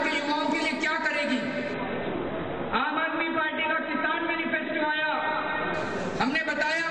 के युवाओं के लिए क्या करेगी आम आदमी पार्टी का किसान मैनिफेस्टो आया हमने बताया